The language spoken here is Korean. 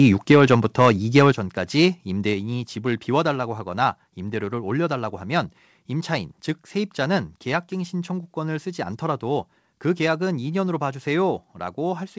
6개월 전부터 2개월 전까지 임대인이 집을 비워달라고 하거나 임대료를 올려달라고 하면 임차인, 즉 세입자는 계약갱신 청구권을 쓰지 않더라도 그 계약은 2년으로 봐주세요 라고 할 수